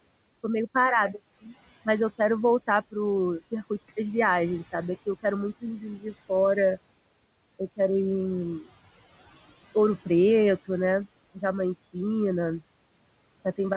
Tô meio parada, assim, mas eu quero voltar pro circuito das viagens, sabe? Aqui eu quero muito ir em Juiz de Fora, eu quero ir em Ouro Preto, né? Diamantina, mas tem